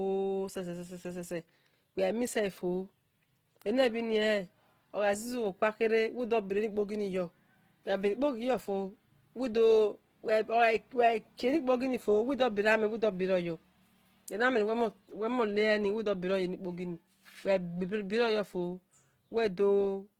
sea sea sea sea wemisseafio anvinio orazuqoqoku here wedubiromikipaqini yo weaibirikoqiyofo wedu weaikunkoqifio wedubiroami weibiroyo anmiuwemuleon wedubiroyo koqin webiroyofio wedusea